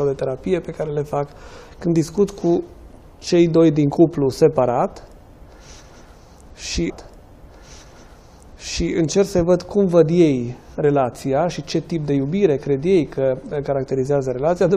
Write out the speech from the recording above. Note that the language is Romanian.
de terapie pe care le fac când discut cu cei doi din cuplu separat și încerc să văd cum văd ei relația și ce tip de iubire cred ei că uh, caracterizează relația, de